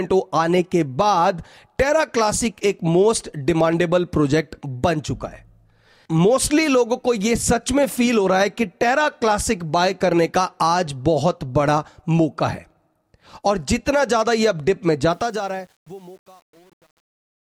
आने के बाद टेरा क्लासिक एक मोस्ट डिमांडेबल प्रोजेक्ट बन चुका है मोस्टली लोगों को यह सच में फील हो रहा है कि टेरा क्लासिक बाय करने का आज बहुत बड़ा मौका है और जितना ज्यादा यह अब डिप में जाता जा रहा है वो मौका और ज्यादा से ज्यादा